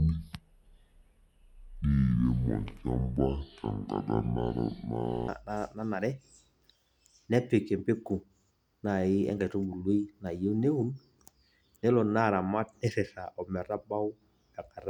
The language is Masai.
neirem olchamapa, tenkata nanare. nepik empeku naaji enkaitubului nayieu neun. nelo naa aramat nirita ometabau enkata